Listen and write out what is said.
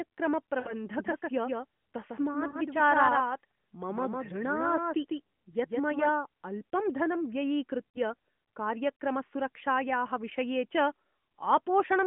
कार्यक्रमप्रबन्धकस्य तस्माद् विचारात् मम घृणा अस्ति यत् मया अल्पं धनं व्ययीकृत्य कार्यक्रमसुरक्षायाः विषये च आपोषणं